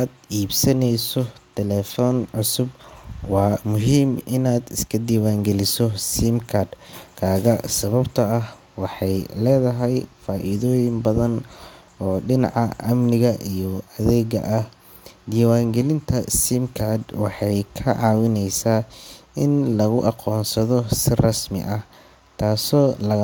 aad iibsanayso taleefan cusub, waa muhiim inaad iska diiwaangeliso SIM card-kaaga sababtoo ah waxay leedahay faa’iidooyin badan oo dhinaca amniga iyo adeegga ah. Diiwaangelinta SIM card waxay kaa caawineysaa in laguu aqoonsado si rasmi ah, taasoo lagama